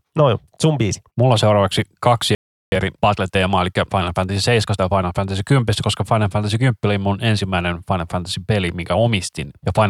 No joo, sun biisi. Mulla on seuraavaksi kaksi eri battle-teemaa, eli Final Fantasy 7 ja Final Fantasy 10, koska Final Fantasy 10 oli mun ensimmäinen Final Fantasy-peli, minkä omistin. Ja Final